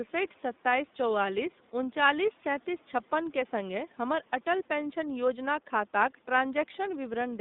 अड़सठि सत्ताइस चौआलिस उनचालिस सैंतीस छप्पन के सङ्गे हमर अटल पेंशन योजना खाताक ट्रांजेक्शन विवरण